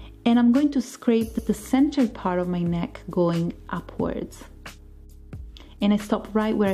and I'm going to scrape the center part of my neck going upwards. And I stop right where